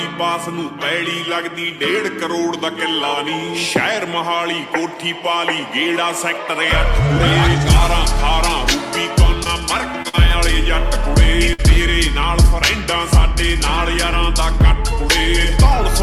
bypass ਨੂੰ ਪੈੜੀ ਲੱਗਦੀ 1.5 ਕਰੋੜ ਦਾ ਕਿੱਲਾ ਨਹੀਂ ਸ਼ਹਿਰ ਮਹਾਲੀ ਕੋਠੀ ਪਾਲੀ ਗੇੜਾ ਸੈਕਟਰ 8 ਕੁੜੇ ਕਾਰਾਂ ਖਾਰਾਂ ਰੂਪੀ ਕੋਨਾ ਮਰਕਾਂ ਵਾਲੇ ਜੱਟ ਕੁੜੇ ਤੇਰੇ ਨਾਲ ਫਰੈਂਡਾਂ ਸਾਡੇ ਨਾਲ ਯਾਰਾਂ ਦਾ ਕੱਟ ਕੁੜੇ ਧੌਣ